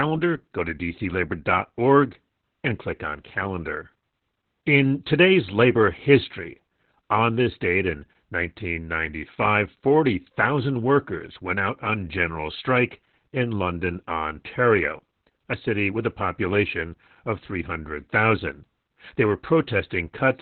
calendar, go to dclabor.org and click on calendar. In today's labor history, on this date in 1995, 40,000 workers went out on general strike in London, Ontario, a city with a population of 300,000. They were protesting cuts